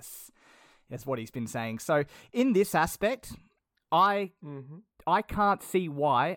That's what he's been saying. So in this aspect, I mm-hmm. I can't see why